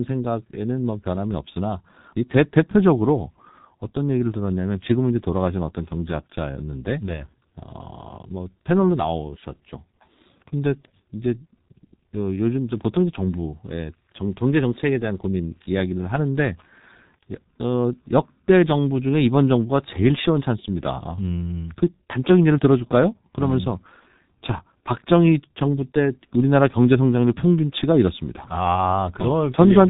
생각에는 뭐 변함이 없으나, 이 대, 대표적으로 어떤 얘기를 들었냐면, 지금은 이제 돌아가신 어떤 경제학자였는데, 네. 어, 뭐, 패널로 나오셨죠. 근데 이제 요즘 보통 이제 정부의 정, 경제 정책에 대한 고민 이야기를 하는데, 어, 역대 정부 중에 이번 정부가 제일 시원찮습니다. 음. 그 단적인 예를 들어줄까요? 그러면서 음. 자 박정희 정부 때 우리나라 경제 성장률 평균치가 이렇습니다. 아, 그런 어, 전두환